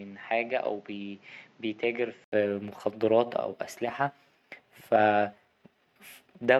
من حاجة أو بيتاجر في مخدرات أو أسلحة فا ده